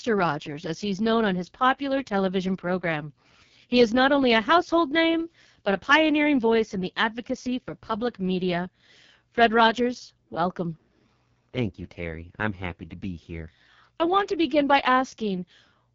Rogers as he's known on his popular television program. He is not only a household name, but a pioneering voice in the advocacy for public media. Fred Rogers, welcome. Thank you, Terry. I'm happy to be here. I want to begin by asking